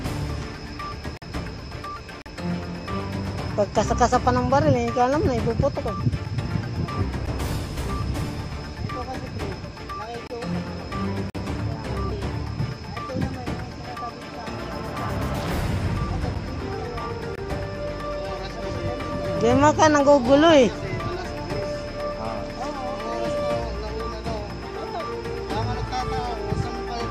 Pagkasakasa pa ng baril, eh, ikaw alam na, ipuputok eh. Di mo ka nagugulo eh.